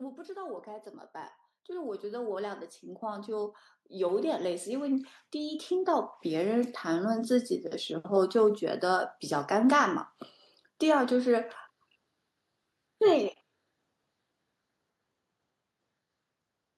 我不知道我该怎么办。就是我觉得我俩的情况就有点类似，因为第一听到别人谈论自己的时候就觉得比较尴尬嘛，第二就是对，